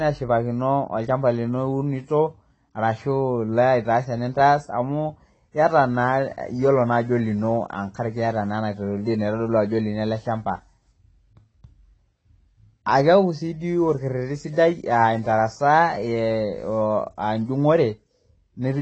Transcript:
ashumakino olchamba lino liunito arashu ilo aitaas enintaas amu keeta naa iyiolo naa ajo olino tenkaraki naa ena title deed naitodolu ajo olino ele shamba. Keaku sii dii orkereri sidai aashu enjungore,